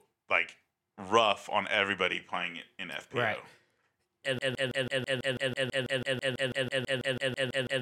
like rough on everybody playing it in FPO. Right. And when